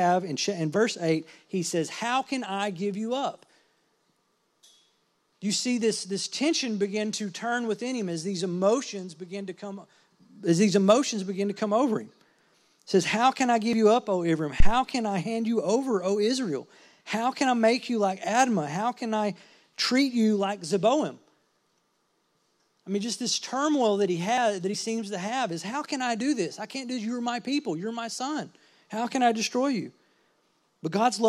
have in, verse 8, he says, How can I give you up? you see this, this tension begin to turn within him as these emotions begin to come as these emotions begin to come over him. It says, How can I give you up, O Ephraim? How can I hand you over, O Israel? How can I make you like Admah? How can I treat you like Zeboim? I mean, just this turmoil that he had, that he seems to have, is how can I do this? I can't do this. You're my people. You're my son. How can I destroy you? But God's love